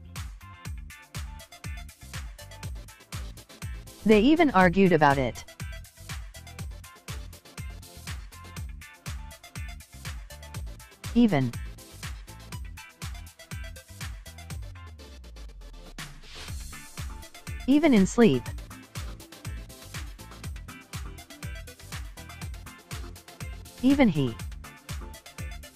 They even argued about it. even. Even in sleep. Even he.